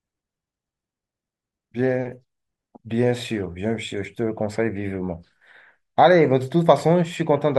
bien, bien sûr, bien sûr, je te le conseille vivement. Allez, mais de toute façon, je suis content